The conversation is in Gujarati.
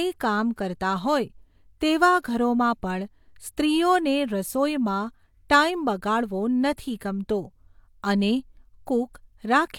કામ કરતા હોય, તેવા ઘરોમાં પણ સ્ત્રીઓને રસોઈમાં ટાઈમ બગાડવો નથી ગમતો અને કૂક રાખે